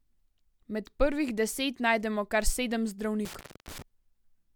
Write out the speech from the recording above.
Med prvih deset najdemo kar sedem zdravnikov.